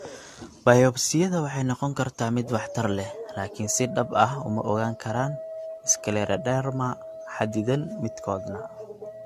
Biopsiyada waxay noqon kartaa mid waxtar leh, laakiin si dhab ah uma ogaan karaan scleroderma xaddidan midkoodna.